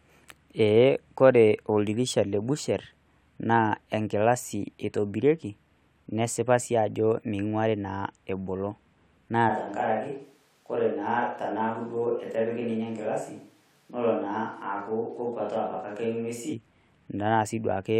Ee ore oldirisha le busher, naa enkilasi eitobirieki, nesipa naa ajo sii meing'uari naa ebolo. Naa tenkaraki, ore naa teneaku eitu epiki ninye engilasi, nelo naa aaku kekwetu ake ing'uesi, anaa sii duo ake